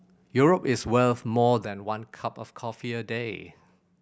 Europe is worth more than one cup of coffee a day